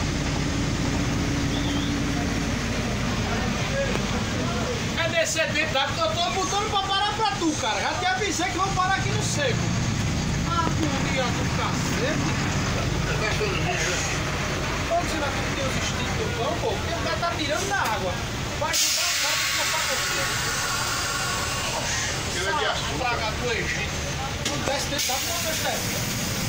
excedente d'água eu tô botando pra parar pra tu, cara. Já te avisei que vou parar aqui no seco. Ah, Agonia do cacete. Tá achando Pode tirar com que os esticos do pão, pô, porque o cara tá tirando da água. Vai ajudar o cara que fica pra você. Tira de açúcar. Praga do Egito. Não desce dentro d'água, não deixa